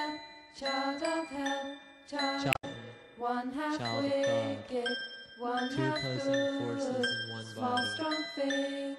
Bell, child of hell, child, Satan, one half child wicked, one two half good, forces in one small body. strong fingers,